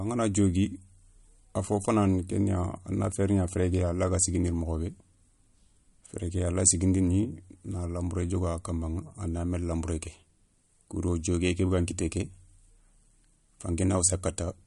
Angana diogui a fofana kéniya a na féré gna féré ké a laga sigindini mokho bé, féré ké a layi sigindini na lanbouré dioga kamma, a na méli lanbouré ké, kou do dioguiyé ké bé gan kitté ké, fanké na wassa katta